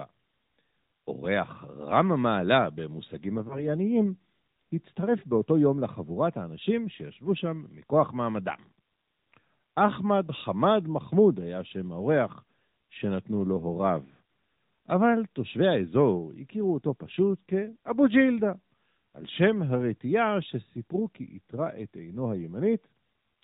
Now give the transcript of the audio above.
אורח רם המעלה במושגים עברייניים, הצטרף באותו יום לחבורת האנשים שישבו שם מכוח מעמדם. אחמד חמד מחמוד היה שם האורח שנתנו לו הוריו, אבל תושבי האזור הכירו אותו פשוט כאבו ג'ילדה, על שם הרתיעה שסיפרו כי איתרה את עינו הימנית